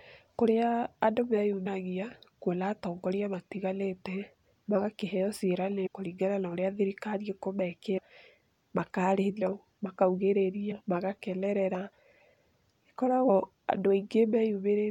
kūrīa andū meyumīragia kuona atongoria matiganīte magakīheo ciīranīro kūringana na ūrīa thirikari īkūmekīra, makarīrio, makaugīrīria, magakenerera. Makoragūo andū aingī meyumīrītie